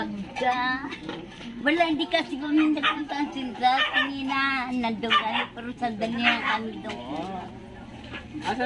Nagbagda. Wala, hindi kasi kami nagpunta ang sila. Kanina, nandun kami, pero sandali na kami doon. Asan